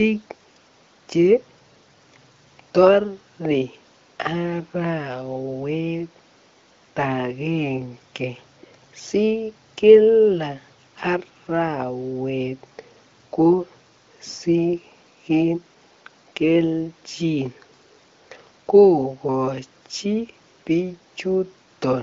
chetore arawet akenge si kila arawet kosiken kelchin kokochi bichuton